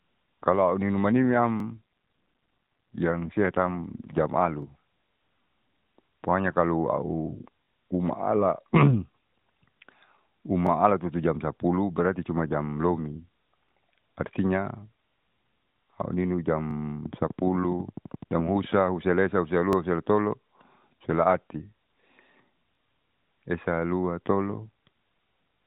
kaluau ninu manimiam yang sehatam jam alu pokonya kalo au umala umaala tutu jam sapuluh tati cuma jam lomi artinya hauninu jam sapulu jma husa husahulaesa husahulalua husahulatolo husahulaati esa lua tolo